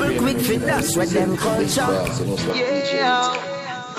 quit fit that's with them culture? Yeah.